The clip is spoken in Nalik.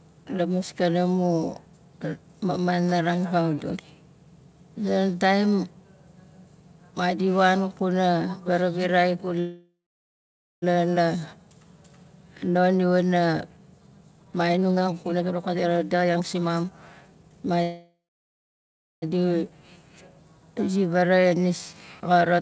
la maskana mun ma- manaran vagdul a zonon taim madi wan kuna varavirai ikula la non i wana mainungang kuna zuruk a zera daxaing simam madi ziar vaaraxai nis xa